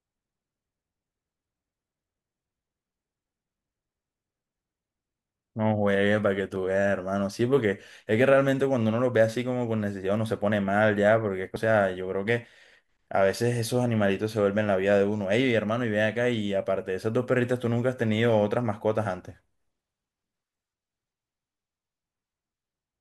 No juegues para que tú veas, hermano. Sí, porque es que realmente cuando uno los ve así como con necesidad, uno se pone mal ya, porque es que, sea, yo creo que a veces esos animalitos se vuelven la vida de uno. Ey, hermano, y ven acá, y aparte de esas dos perritas, tú nunca has tenido otras mascotas antes.